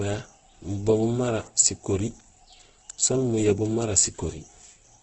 mubaŋuum mara sikori sén muyabuum mara sikori.